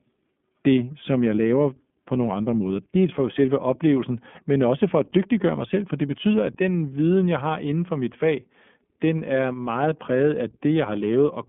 det, som jeg laver på nogle andre måder. Det er for selve oplevelsen, men også for at dygtiggøre mig selv, for det betyder, at den viden, jeg har inden for mit fag, den er meget præget af det, jeg har lavet, og